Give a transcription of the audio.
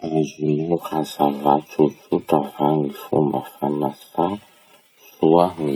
Azonao hazavà tsotsotra va ny fomba fanasà soa gny